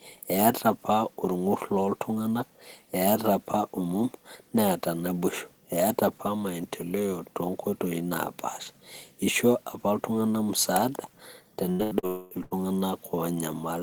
eeta apa orngur loltunganak , eeta apa omom ,neeta naboisho , eeta apa maendeleo tonkoitoi naapaasha . isho apa iltunganak musaada tenedol iltunganak onyamal.